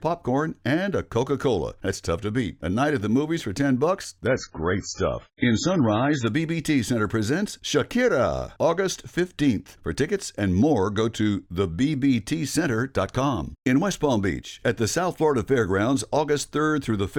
pop popcorn, and a Coca Cola. That's tough to beat. A night at the movies for 10 bucks? That's great stuff. In Sunrise, the BBT Center presents Shakira August 15th. For tickets and more, go to thebbtcenter.com. In West Palm Beach, at the South Florida Fairgrounds, August 3rd through the